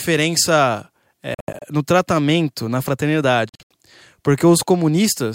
diferença é, no tratamento, na fraternidade. Porque os comunistas